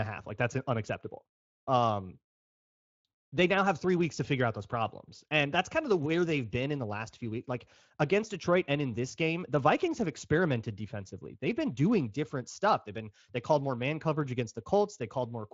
a half. Like that's unacceptable. Um, they now have three weeks to figure out those problems. And that's kind of the where they've been in the last few weeks. Like against Detroit and in this game, the Vikings have experimented defensively. They've been doing different stuff. They've been they called more man coverage against the Colts. They called more